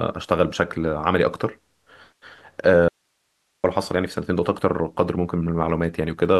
آه، اشتغل بشكل عملي اكتر آه احصل يعني في سنتين دول اكتر قدر ممكن من المعلومات يعني وكده